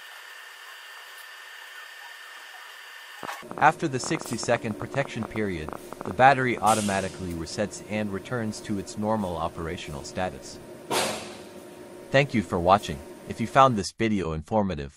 After the 60 second protection period, the battery automatically resets and returns to its normal operational status. Thank you for watching. If you found this video informative,